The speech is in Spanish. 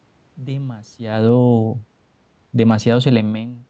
Demasiado demasiados elementos